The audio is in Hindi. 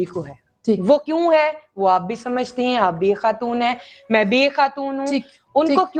को है वो क्यों है वो आप भी समझती हैं आप भी एक खातून है मैं भी एक खातून हूँ उनको